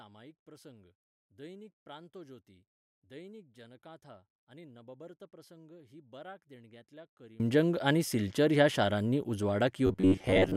सामायिक प्रसंग, दैनिक प्रांतॉज्योती, दैनिक जनकांथा आनी नबबर्त प्रसंग हीं बराक देगणांतल्या करीमगंज आनी सिलचर ह्या शारांनी उजवाडाक येवपी हेर